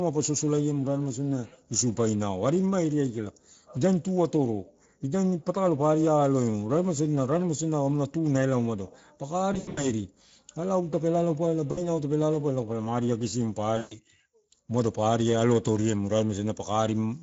pa sosolaemu, isiu bainau. Arimamairi ikala, igani tu atoro, patalo pa alomoemu, n- rarema amuna tu, na ela umado. Paka ari mamairi, ala tape lalaupa ela, bainau tape la laupaela, lago palama ari age simu, umado pa ari atoroemu, rarema sodina, paka ari